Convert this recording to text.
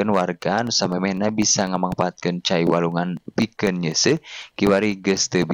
warga anu samemehna bisa ngamangpaatkeun cai walungan piken nyeuse kiwari geus